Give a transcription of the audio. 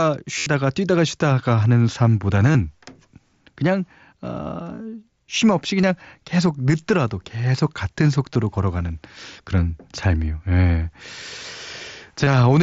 쉬다가 뛰다가 쉬다가 하는 삶보다는 그냥 어, 쉼 없이 그냥 계속 늦더라도 계속 같은 속도로 걸어가는 그런 삶이요. 예. 자,